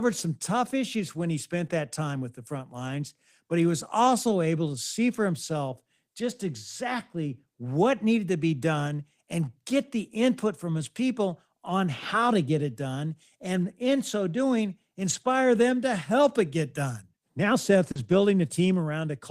some tough issues when he spent that time with the front lines, but he was also able to see for himself just exactly what needed to be done and get the input from his people on how to get it done, and in so doing, inspire them to help it get done. Now, Seth is building a team around a